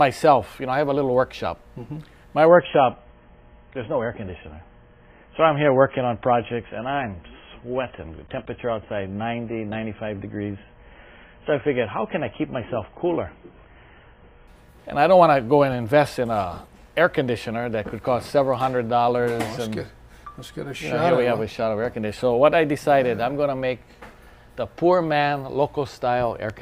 myself, you know, I have a little workshop. Mm -hmm. My workshop, there's no air conditioner, so I'm here working on projects, and I'm sweating. The temperature outside 90, 95 degrees. So I figured, how can I keep myself cooler? And I don't want to go and invest in a air conditioner that could cost several hundred dollars. Oh, let's, and, get, let's get a shot. Know, here we have a shot of air conditioner. So what I decided, I'm going to make the poor man local style air